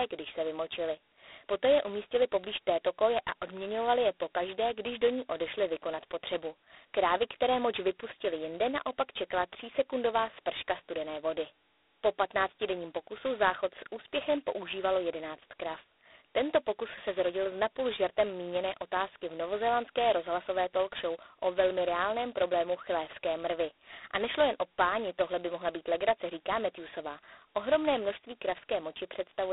když se vymočili. Poté je umístili poblíž této koje a odměňovali je pokaždé, když do ní odešli vykonat potřebu. Krávy, které moč vypustili jinde, naopak čekala třísekundová sprška studené vody. Po 15-denním pokusu záchod s úspěchem používalo 11 krav. Tento pokus se zrodil z napůl žertem míněné otázky v novozélandské rozhlasové talk show o velmi reálném problému chlévské mrvy. A nešlo jen o páni, tohle by mohla být legrace, říká Matthewsová. Ohromné množství kravské moči představuje